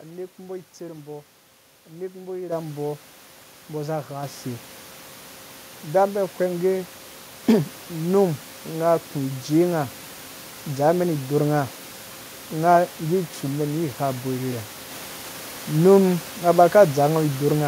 neku bɔ tser bɔ neku bɔ rham bɔ, bɔ zi gha use ba hwe ge u unum nga nga ge tsu men ni ngha ba ka dzaa ngha idorko